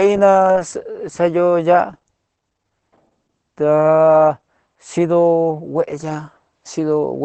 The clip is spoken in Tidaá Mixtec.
iná, xa yo'o ya'á ta xhido ngueyá, xhidondueño